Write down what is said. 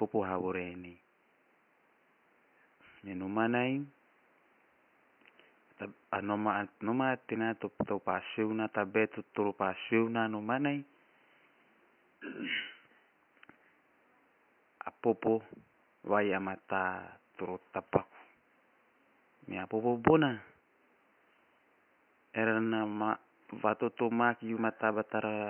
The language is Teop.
popo a voernei. Me romanai a noma - a noma tena tau pa sueu na, a tabae toro pa sueu na noomai a popo vai a mata toro tapaku, mea popo bona eara na ma va totomake barata